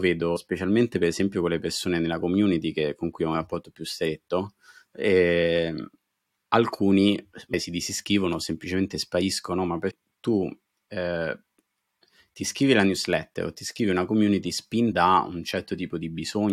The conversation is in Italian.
vedo specialmente per esempio con le persone nella community che, con cui ho un rapporto più stretto. Eh, alcuni magari si disiscrivono, semplicemente spariscono, ma perché tu eh, ti scrivi la newsletter o ti scrivi una community spinto da un certo tipo di bisogno